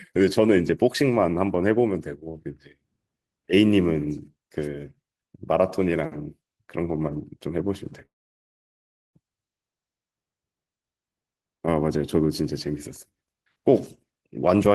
근데 저는 이제 복싱만 한번 해보면 되고 이제 A님은 그 마라톤이랑 그런 것만 좀 해보시면 될 아 맞아요. 저도 진짜 재밌었어요. 꼭